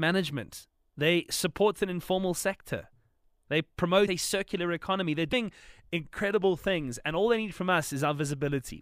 management, they support an informal sector. They promote a circular economy. They're doing incredible things, and all they need from us is our visibility,